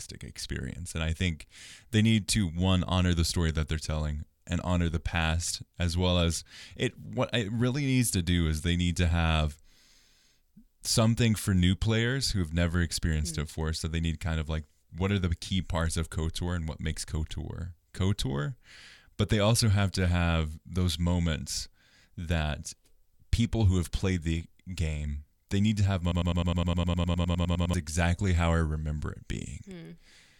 experience. And I think they need to one honor the story that they're telling and honor the past as well as it what it really needs to do is they need to have something for new players who have never experienced mm. it before. So they need kind of like what are the key parts of KOTOR and what makes KOTOR KOTOR. But they also have to have those moments that people who have played the game they need to have exactly how I remember it being. Mm.